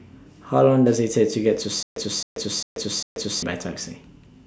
How Long Does IT Take to get to By Taxi